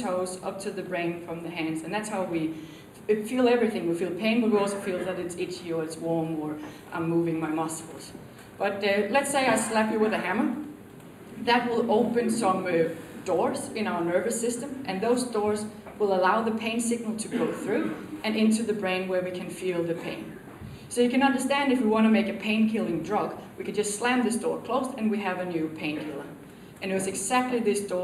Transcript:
toes up to the brain from the hands. And that's how we feel everything. We feel pain, but we also feel that it's itchy or it's warm or I'm moving my muscles. But uh, let's say I slap you with a hammer. That will open some uh, doors in our nervous system, and those doors will allow the pain signal to go through and into the brain where we can feel the pain. So you can understand if we want to make a pain-killing drug, we could just slam this door closed and we have a new painkiller. And it was exactly this door